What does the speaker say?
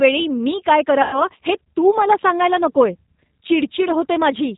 मी काय करावं हे तू मला सांगायला नकोय. चिडचिड होते माझी.